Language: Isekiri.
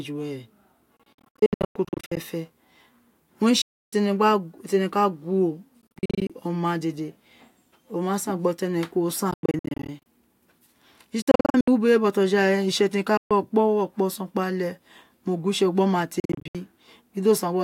ju were ee ne urun ka urun ti wo fe fe ju were owun re tsi ti ene ka guwo gbi omq ghqn dede oma saan gbi ene ken ren tsi tsi olami ti owi ubo we bojawe itse ti mo ka guwo kpi owo kpi oson kpi a le mo gu wo itse gbi oma temi bi gin do saan gbi